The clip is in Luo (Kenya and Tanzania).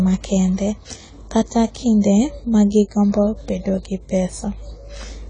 makende kata kinde magigombo bedo gi pesa.